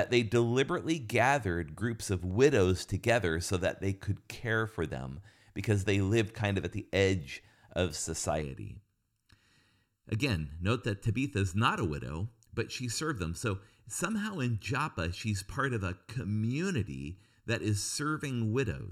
that they deliberately gathered groups of widows together so that they could care for them because they lived kind of at the edge of society. Again, note that Tabitha is not a widow, but she served them. So somehow in Joppa, she's part of a community that is serving widows,